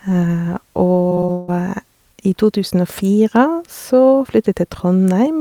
Og i to tusen og fire så flytta jeg til Trondheim